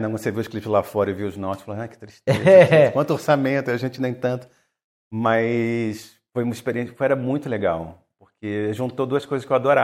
não, você viu os clipes lá fora e viu os nossos, falou, ah, que tristeza. É. Quanto orçamento, a gente nem tanto. Mas foi uma experiência, foi, era muito legal. Porque juntou duas coisas que eu adorava,